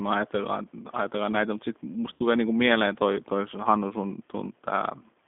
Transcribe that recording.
me ajatellaan, ajatellaan näitä, mutta sitten musta tulee niinku mieleen toi, toi Hannu sun